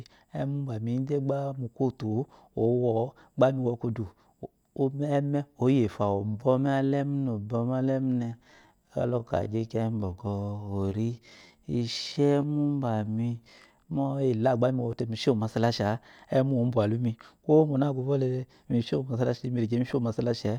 mbami ide gba mu kwoto o-o owo-o- gba mi wɔkude kwo ɛmeoyefa obɔmi ale muna obɔmi ale mune kala okagyi kiya ngi bɔkɔ ori ishi ɛmu mbami mo eyila gbami wute mi re mo masalashi a-a amu obyalnmi kwoo muna kuvɔ lele misheye mo masalashi mirigye misheye mo masakachi